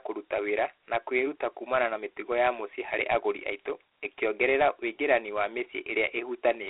kũruta wĩra na kwĩruta kuumana na mitugo ya mũciĩ harĩ agũri aitũ . ĩkĩongerera wingĩrani wa mĩciĩ ĩrĩa ĩhutanĩtie.